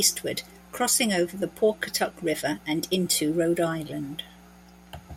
eastward, crossing over the Pawcatuck River and into Rhode Island.